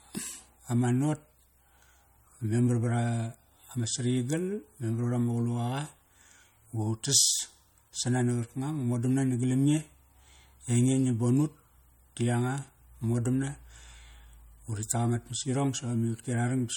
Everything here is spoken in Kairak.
ama not va memar ura, ama sariyigal, memar vara ma quluqaqa. Va utas, sana na qarkanga ma modamna nagalam nge i ainge ngin bon ut ti yanga, modamna. Uri tak amat mas irong ba sava ma ivatki ararang